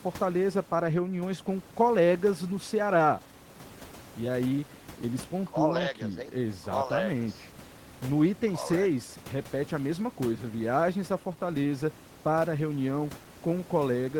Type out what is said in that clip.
Fortaleza para reuniões com colegas no Ceará. E aí eles pontuam colegas, aqui. Hein? Exatamente. Colegas. No item 6, repete a mesma coisa, viagens à Fortaleza para reunião com colegas